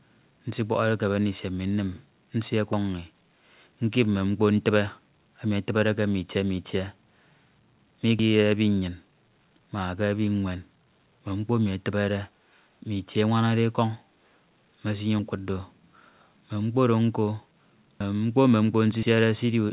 nsikpọhọre ekebe ndisie mmi nnim nsie k'ufọk nni nkip mme mkpo ntibe eke mmitie mm'itie mme mkpo emi etibede mm'itie wanade ekọñ mme mklk oro nko mme mkpk nsisiede esidi